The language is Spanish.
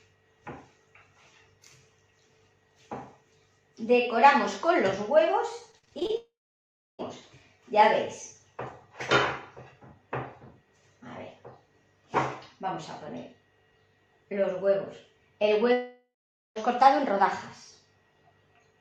Decoramos con los huevos y Ya veis. vamos a poner los huevos. El cortado en rodajas.